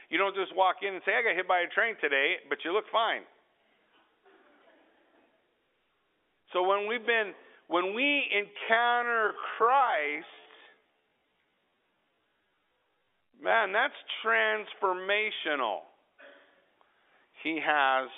You don't just walk in and say, I got hit by a train today, but you look fine. so when we've been, when we encounter Christ, man, that's transformational. He has